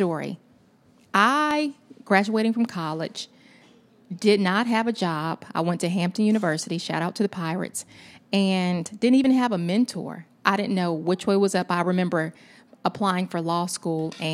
story. I, graduating from college, did not have a job. I went to Hampton University, shout out to the Pirates, and didn't even have a mentor. I didn't know which way was up. I remember applying for law school